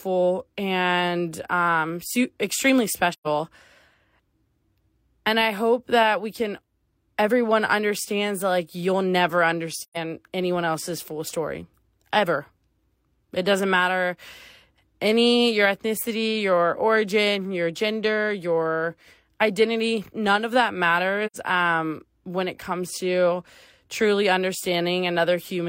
beautiful and um, su- extremely special. And I hope that we can everyone understands that like you'll never understand anyone else's full story ever. It doesn't matter any your ethnicity, your origin, your gender, your identity, none of that matters um, when it comes to truly understanding another human's